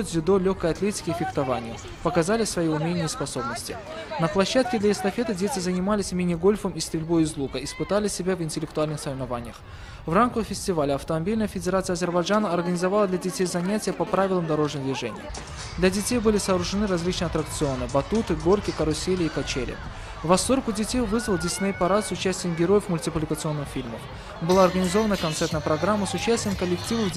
дзюдо, легкой атлетике и фехтованию. Показали свои умения и способности. На площадке для эстафеты дети занимались мини-гольфом и стрельбой из лука, испытали себя в интеллектуальных соревнованиях. В рамках фестиваля Автомобильная Федерация Азербайджана организовала для детей занятия по правилам дорожного движения. Для детей были сооружены различные аттракционы – батуты, горки, карусели и качели. Восторг у детей вызвал Дисней-парад с участием героев мультипликационных фильмов. Была организована концертная программа с участием коллективов